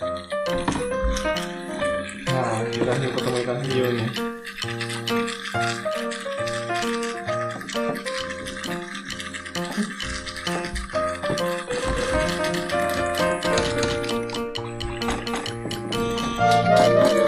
Nah, ikan hiu ketemu ikan hiu nih.